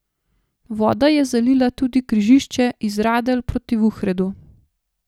Voda je zalila tudi križišče iz Radelj proti Vuhredu.